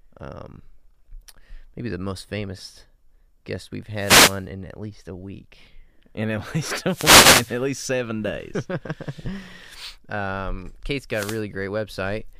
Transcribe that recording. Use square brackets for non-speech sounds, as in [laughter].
Um, maybe the most famous guest we've had on in at least a week. In at [laughs] least a week, in at least seven days. [laughs] um, Kate's got a really great website